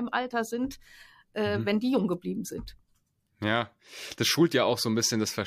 Alter sind, äh, mhm. wenn die jung geblieben sind. Ja, das schult ja auch so ein bisschen das